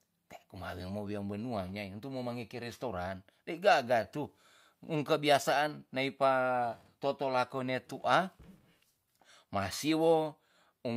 te' kumaweng mo wia banua nyai tu mange ke restoran de gaga tu um kebiasaan nae pa totolako ne tu'a masiwo